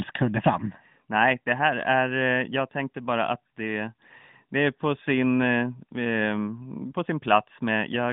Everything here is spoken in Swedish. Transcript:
skämskudde fram? Nej, det här är... Eh, jag tänkte bara att det... Det är på sin, eh, eh på sin plats med, jag